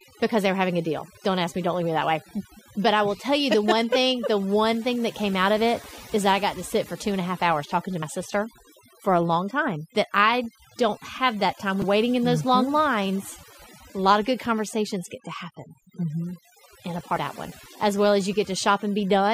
because they were having a deal. Don't ask me. Don't leave me that way. But I will tell you the one thing. The one thing that came out of it is that I got to sit for two and a half hours talking to my sister for a long time. That I don't have that time when waiting in those mm-hmm. long lines. A lot of good conversations get to happen. Mm-hmm and a part that one, as well as you get to shop and be done